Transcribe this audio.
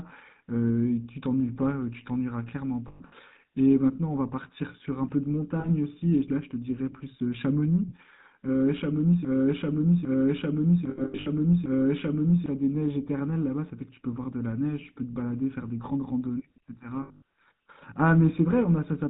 euh, et tu t'ennuies pas, euh, tu t'ennuieras clairement pas. Et maintenant, on va partir sur un peu de montagne aussi. Et là, je te dirais plus euh, Chamonix. Euh, Chamonix, c'est as des neiges éternelles là-bas. Ça fait que tu peux voir de la neige, tu peux te balader, faire des grandes randonnées, etc. Ah, mais c'est vrai, on a, ça s'appelle